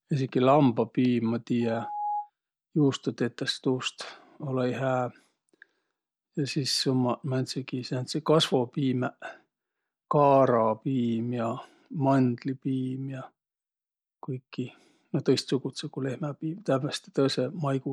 esiki lambapiim, ma tiiä, juusto tetäs tuust, olõ-õi hää. Ja sis ummaq määntsegiq sääntseq kasvopiimäq: kaarapiim ja mandlipiim ja, kuiki noh tõistsugudsõq, ku lehmäpiim, tävveste tõõsõ maigugaq.